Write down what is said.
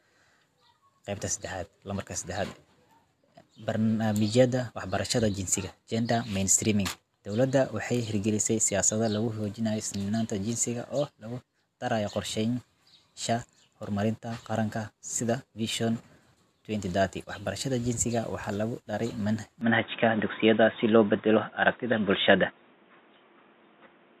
3 Barnaamijyada Waxbarashada Jinsiga Gender Mainstreaming Dowladda waxay hirgelisay siyaasado lagu xoojinayo sinnaanta jinsiga oo lagu daraayo qorsheyaasha horumarinta qaranka sida Vision 2030. Waxbarashada jinsiga waxaa lagu daray manhajka dugsiyada si loo beddelo aragtida bulshada.